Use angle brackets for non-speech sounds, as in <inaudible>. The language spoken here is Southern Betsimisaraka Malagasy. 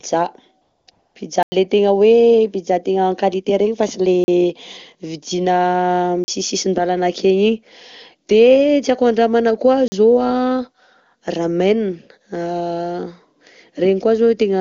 pizza, pizza le tegna hoe pizza tegna en qualité regny fa tsy le vidina amin'ny sisin-dalana akegny igny, de tiako handramana koà zao a ramen <hesitation> regny koà zao tegna